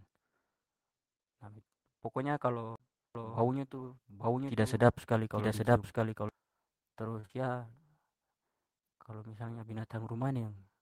Pokoknya kalau baunya tu tidak sedap sekali kalau dicium. Terus kalau misalnya binatang rumah nih yang